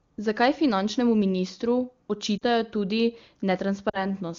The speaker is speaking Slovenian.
Zakaj finančnemu ministru očitajo tudi netransparentnost?